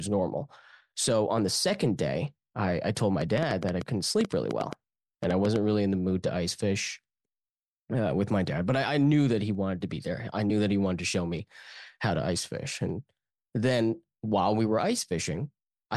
was normal so on the second day i i told my dad that i couldn't sleep really well and i wasn't really in the mood to ice fish uh, with my dad but I, I knew that he wanted to be there i knew that he wanted to show me how to ice fish and then while we were ice fishing i